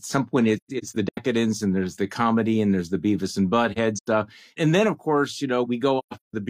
some point it's it's the decadence and there's the comedy and there's the Beavis and Butthead stuff. And then of course, you know, we go off to the